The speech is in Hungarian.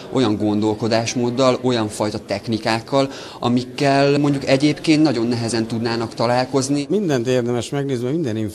olyan gondolkodásmóddal, olyan fajta technikákkal, amikkel mondjuk egyébként nagyon nehezen tudnának találkozni, megnézni. Mindent érdemes megnézni, minden